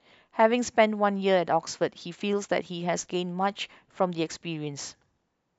having spent one year at Oxford he feels that he has gained much from the experience